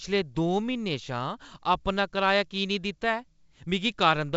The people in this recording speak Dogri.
पिछले दो म्हीनें शा अपना किराया की नेईं दित्ता ऐ? मिगी कारण